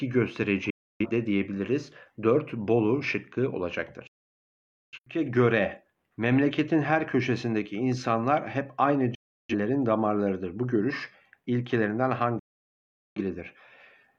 göstereceği madde diyebiliriz. 4 Bolu şıkkı olacaktır. Göre Memleketin her köşesindeki insanlar hep aynı cevherlerin damarlarıdır. Bu görüş ilkelerinden hangileriyle ilgilidir?